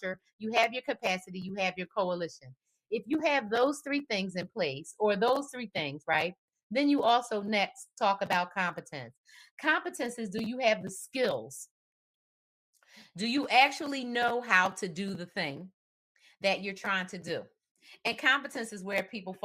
you have your capacity, you have your coalition. If you have those three things in place or those three things, right? Then you also next talk about competence. Competence is do you have the skills do you actually know how to do the thing that you're trying to do? And competence is where people